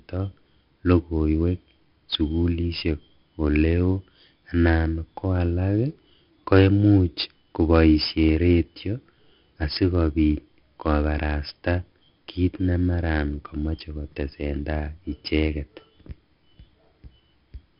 logoiwek sukulishek oleo, anan koalak koimuch koboishen radio asikobit kobarasta kit nemaran komoche kotesendaa icheket.